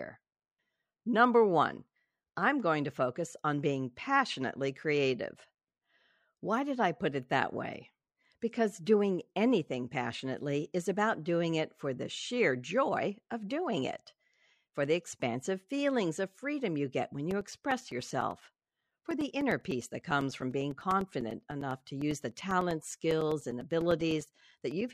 year. Number one, I'm going to focus on being passionately creative. Why did I put it that way? Because doing anything passionately is about doing it for the sheer joy of doing it, for the expansive feelings of freedom you get when you express yourself, for the inner peace that comes from being confident enough to use the talents, skills, and abilities that you've